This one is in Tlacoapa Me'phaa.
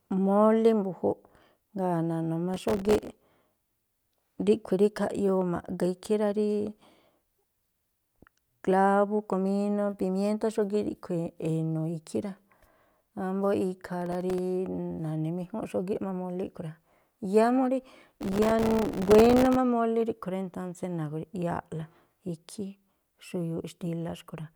mólí mbu̱júúꞌ, jngáa̱ na̱nu̱ má xógíꞌ ríꞌkhui̱ rí khaꞌyoo ma̱ꞌga ikhí rá, rí klábú, comínú, pimiéntá, xógíꞌ ríꞌkhui̱ e̱nu̱ ikhí rá. Ámbóꞌ ikhaa rá rí na̱ni̱méjúnꞌ xógíꞌ má mólíꞌ a̱ꞌkhui̱ rá, yáá mú rí wénú má mólí ríꞌkhui̱ rá, ntónsé na̱grui̱ꞌyáa̱ꞌla ikhí xuyuuꞌ xtílá xkui̱ rá.